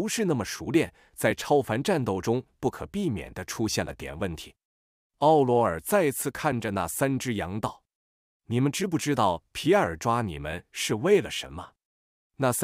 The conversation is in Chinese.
是那么熟练，在超凡战斗中不可避免的出现了点问题。奥罗尔再次看着那三只羊道：“你们知不知道皮埃尔抓你们是为了什么？”那三